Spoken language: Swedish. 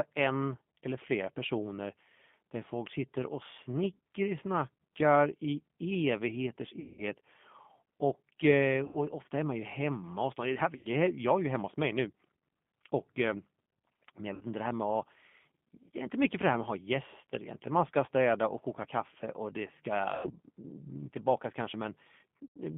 en eller flera personer där folk sitter och snickeri snackar i evigheters evighet Eh, ofta är man ju hemma hos någon. Det här, det här, jag är ju hemma hos mig nu. Och eh, men jag inte det här med att jag är inte mycket för det här med att ha gäster egentligen. Man ska städa och koka kaffe och det ska mm, inte bakas kanske men